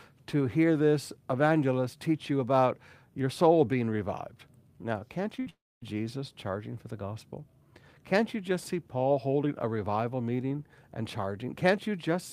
to hear this evangelist teach you about your soul being revived. Now, can't you just Jesus charging for the gospel? Can't you just see Paul holding a revival meeting and charging? Can't you just